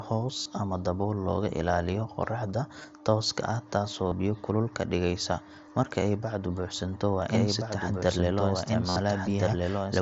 hoos ama dabool looga ilaaliyo qoraxda tooska ah taasoo biyo kulul ka dhigaysa. Marka ay bacdu buuxsanto, waa in si taxaddar leh loo isticmaalaa biyaha